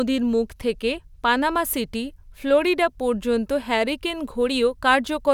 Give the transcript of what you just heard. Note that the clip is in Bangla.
নদীর মুখ থেকে পানামা সিটি, ফ্লোরিডা পর্যন্ত হারিকেন ঘড়িও কার্যকর